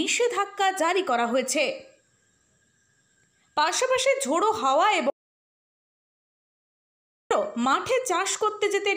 নিষেধ নিষেধাজ্ঞা জারি করা হয়েছে পাশাপাশি ঝোড়ো হাওয়া এবং মাঠে চাষ করতে যেতে